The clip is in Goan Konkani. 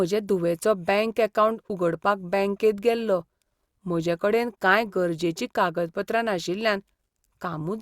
म्हजे धुवेचो बँक अकावंट उगडपाक बँकेंत गेल्लो, म्हजे कडेन कांय गरजेचीं कागदपत्रां नाशिल्ल्यान कामूच